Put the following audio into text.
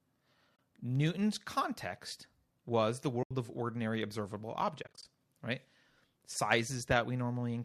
Newton's context was the world of ordinary observable objects, right? Sizes that we normally